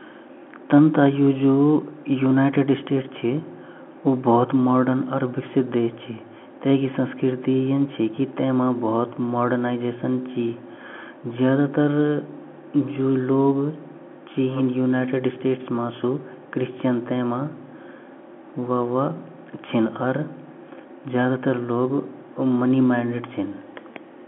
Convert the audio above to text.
अमेरिका जु ची उ भारत से भोत अलग ची वाखे संस्कृति भई भोत मोर्डर्न संसकृत्रि ची वो लड़का लड़की मा क्वे फरक नि देखन वो दस ग्यारा साल बाद अपरा माँ-बाप ते छोड़ दयान्दा अर जु मौसम छिन वो थोड़ा ठण्ड ज्यादा वोनि गरमी थोड़ा कम वोनि, वखमू जन कृषि वोनी मक्का उगन ऊ अर यख हम जन रुपया पैसा ब्वना ता उ डालर ब्वन यू वाखे भोत अछि बात ची ची की उ सबते योक जान देखन उ नि देखन की कु गरीब ची अर कु अमीर ची या सबसे बड़ी बात ची।